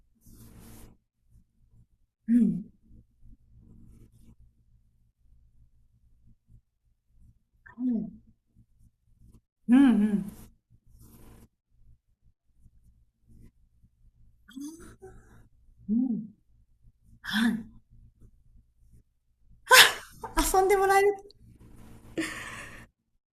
うん。うん。うんうんうん。はい。遊んでもらえる。